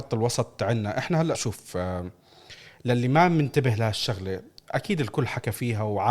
الوسط عندنا احنا هلا شوف آه، للي ما منتبه لهالشغله اكيد الكل حكى فيها وعادها